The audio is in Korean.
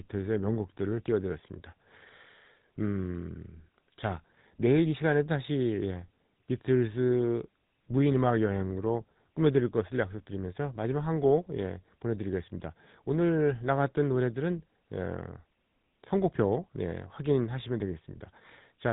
비틀즈의 명곡들을 띄워드렸습니다. 음, 자 내일 이 시간에도 다시 예, 비틀즈 무인 음악 여행으로 꾸며드릴 것을 약속드리면서 마지막 한곡 예, 보내드리겠습니다. 오늘 나갔던 노래들은 예, 선곡표 네, 확인하시면 되겠습니다. 자,